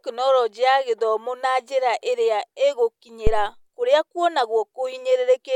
Tekinoronjĩ ya Gĩthomo na njĩra iria igũkinyĩra kũrĩa kuonagwo kũhinyĩrĩrĩkĩte